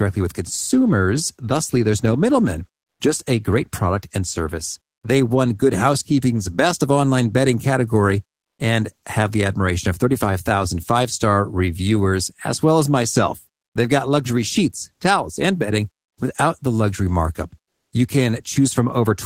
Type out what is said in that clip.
directly with consumers. Thusly, there's no middlemen, just a great product and service. They won Good Housekeeping's Best of Online Bedding category and have the admiration of 35,000 five star reviewers, as well as myself. They've got luxury sheets, towels, and bedding without the luxury markup. You can choose from over